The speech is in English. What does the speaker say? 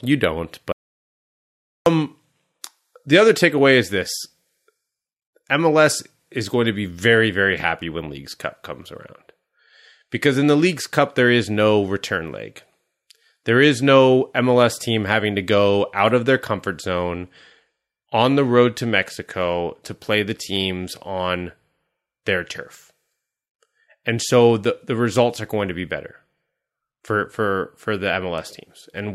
you don't, but Um, the other takeaway is this: MLS is going to be very, very happy when Leagues Cup comes around. Because in the Leagues Cup, there is no return leg. There is no MLS team having to go out of their comfort zone on the road to Mexico to play the teams on their turf. And so the, the results are going to be better for, for, for the MLS teams. And